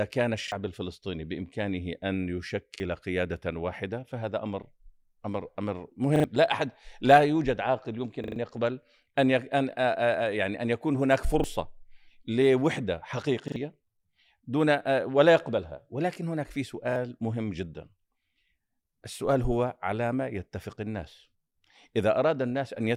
كان الشعب الفلسطيني بامكانه ان يشكل قياده واحده فهذا امر امر امر مهم لا احد لا يوجد عاقل يمكن ان يقبل ان ان يعني ان يكون هناك فرصه لوحده حقيقيه دون ولا يقبلها ولكن هناك في سؤال مهم جدا السؤال هو على ما يتفق الناس اذا اراد الناس ان